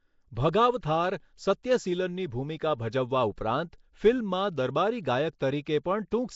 ભગાવથાર, સત્યસીલનની ભૂમિકા ભજવવા ઉપરાંત, ફિલ્મમાં દરબારી ગાયક તરીકે પણ ટૂંક